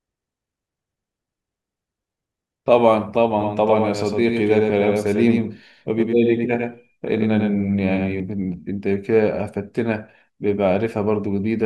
طبعا طبعا طبعا يا صديقي ده كلام سليم وبذلك فإن يعني بن- أنت كده أفدتنا بمعرفة برضو جديدة